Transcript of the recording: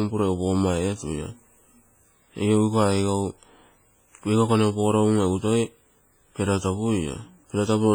punpuro pogomma etui. Ikogo konegu pogoro egu toi perotopuio perotopuro